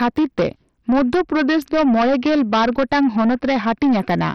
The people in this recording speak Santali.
ᱠᱷᱟᱛᱤᱨᱛᱮ ᱢᱚᱫᱽᱫᱷᱚᱯᱨᱚᱫᱮᱥ ᱫᱚ ᱢᱚᱲᱮᱜᱮᱞ ᱵᱟᱨ ᱜᱚᱴᱟᱝ ᱦᱚᱱᱚᱛ ᱨᱮ ᱦᱟᱹᱴᱤᱧ ᱟᱠᱟᱱᱟ ᱾